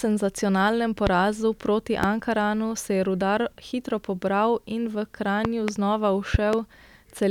senzacionalnem porazu proti Ankaranu se je Rudar hitro pobral in v Kranju znova ušel